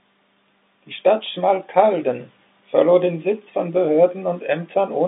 Die Stadt Schmalkalden verlor den Sitz von Behörden und Ämtern ohne